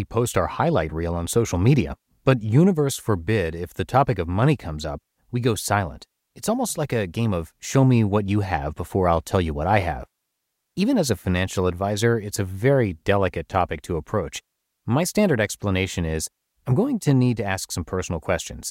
post our highlight reel on social media, but universe forbid if the topic of money comes up, we go silent. It's almost like a game of show me what you have before I'll tell you what I have. Even as a financial advisor, it's a very delicate topic to approach. My standard explanation is I'm going to need to ask some personal questions,